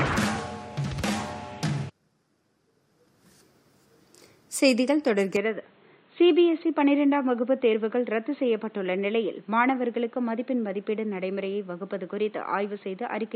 செய்திகள் தொடர்கிறது சிபிஎஸ்இ பனிரெண்டாம் வகுப்பு தேர்வுகள் ரத்து செய்யப்பட்டுள்ள நிலையில் மாணவர்களுக்கு மதிப்பெண் மதிப்பீடு நடைமுறையை வகுப்பது குறித்து ஆய்வு செய்து அறிக்கை